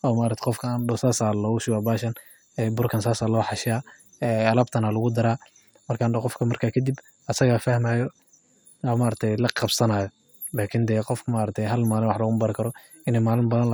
an dahoho asaga aya fahmaya qofka